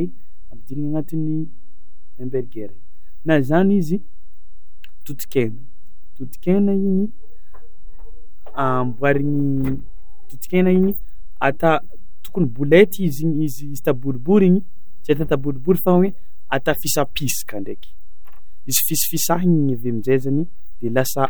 ampidirina agnatin'ny hamburger igny na zany izy totonkena, totonkegna igny amboariny totonkena igny atao tokony bolety izy igny izy atao boribory igny de tsy atatao boribory fa hoe atao fisapisaka ndreky, izy fisifisahana igny aveo aminjay zany de lasa